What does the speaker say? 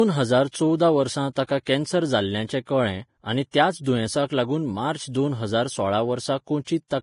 हजार चोवदा वर्सा ताका कॅन्सर जाल्ल्याचें कळ्ळें आनी त्याच दुयेंसाक लागून मार्च दोन हजार सोळा वर्सा कोच्चींत ताका